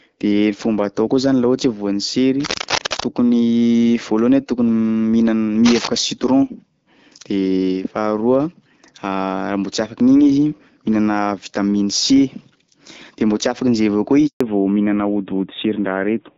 De ny fomba atao koa zany laha ohatsy hoe voany sery, tokony voalohany a tokony mihinan- mihevoka citron de faharoa raha mbo tsy afaky ny igny izy, mihinana vitamine C de mbô tsy afakin'izay avao koa izy zay vao mihinana odiody serin-draha reto.